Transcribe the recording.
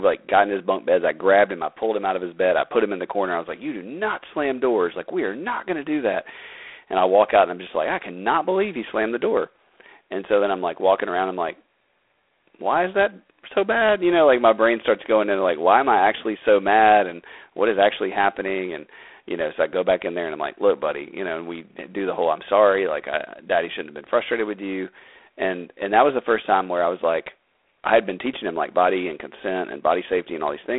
like got in his bunk beds. I grabbed him. I pulled him out of his bed. I put him in the corner. I was like, you do not slam doors. Like, we are not going to do that. And I walk out and I'm just like, I cannot believe he slammed the door. And so then I'm like walking around. I'm like, why is that so bad? You know, like my brain starts going into like, why am I actually so mad and what is actually happening? And, you know, so I go back in there and I'm like, look, buddy, you know, and we do the whole, I'm sorry, like I, daddy shouldn't have been frustrated with you. And, and that was the first time where I was like, I had been teaching him like body and consent and body safety and all these things.